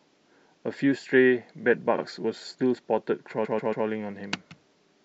A few stray bedbugs were still spotted crawling on him